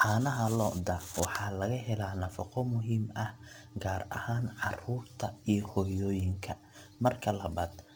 canaha loo'da waxa lagahela nafaqo muhim ah gar aahan carurta iyo hoyoyinka marka labad